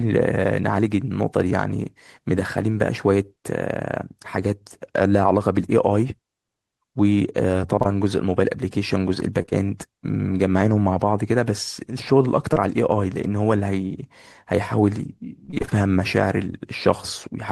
آه، نعالج النقطه دي يعني مدخلين بقى شويه آه، حاجات لها علاقه بالاي اي وطبعا جزء الموبايل ابلكيشن جزء الباك اند مجمعينهم مع بعض كده بس الشغل الاكتر على الاي اي لان هو اللي هي هيحاول يفهم مشاعر الشخص ويحاول